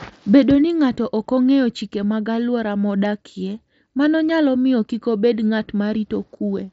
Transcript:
Bedo ni ng'ato ok ong'eyo chike mag alwora modakie, mano nyalo miyo kik obed ng'at ma rito kuwe.